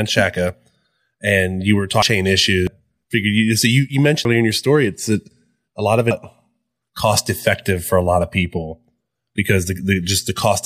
Manchaca, and you were talking chain issues. figured you so you, you mentioned earlier in your story. It's that a lot of it not cost effective for a lot of people because the, the, just the cost